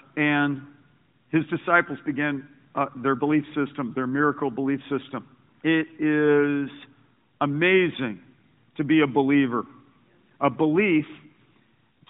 and his disciples began uh, their belief system, their miracle belief system. It is amazing to be a believer. A belief,